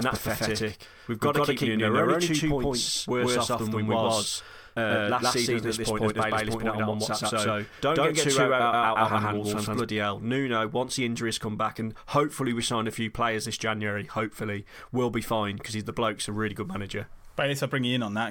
that's pathetic. We've got to keep Nuno. We're only two points worse off than we was uh, last season at this point, as Bailey's pointed out on WhatsApp. So don't get too out, out, out of hand, Wolves fans. Bloody hell. Nuno, once the injuries come back, and hopefully we sign a few players this January, hopefully, we will be fine because he's the bloke's a really good manager. Bailey, I'll bring you in on that